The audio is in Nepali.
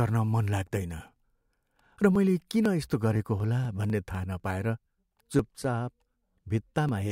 गर्न मन लाग्दैन र मैले किन यस्तो गरेको होला भन्ने थाहा नपाएर चुपचाप भित्तामा